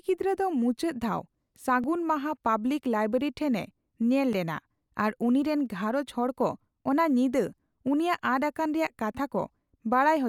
ᱜᱤᱫᱽᱨᱟᱹ ᱫᱚ ᱢᱩᱪᱟᱹᱫ ᱫᱷᱟᱣ ᱥᱟᱹᱜᱩᱱ ᱢᱟᱦᱟ ᱯᱟᱵᱽᱞᱤᱠ ᱞᱟᱭᱵᱨᱮᱨᱤ ᱴᱷᱮᱱᱮ ᱧᱮᱞ ᱞᱮᱱᱟ ᱟᱨ ᱩᱱᱤ ᱨᱮᱱ ᱜᱷᱟᱨᱚᱸᱡᱽ ᱦᱚᱲ ᱠᱚ ᱚᱱᱟ ᱧᱤᱫᱟᱹ ᱩᱱᱤᱭᱟᱜ ᱟᱫ ᱟᱠᱟᱱ ᱨᱮᱭᱟᱜ ᱠᱟᱛᱷᱟ ᱠᱚ ᱵᱟᱰᱟᱭ